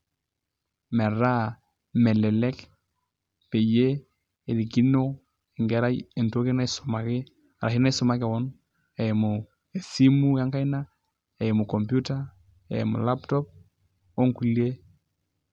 metaa melelek peyie erikino enkerai entoki naisumaki ashu naisuma keeon eimu esimu enkaina eimu computer eimu laptop onkulie